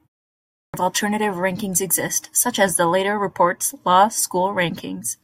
of alternative rankings exist, such as the Leiter Reports Law School Rankings.